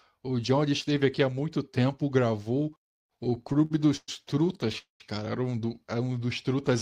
O John esteve aqui há muito tempo, gravou o Clube dos Trutas, cara. Era um, do, era é um dos trutas